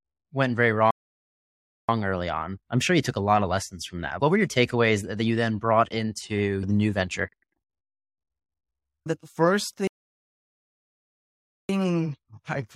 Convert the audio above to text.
went very wrong early on, I'm sure you took a lot of lessons from that. What were your takeaways that you then brought into the new venture? The first thing I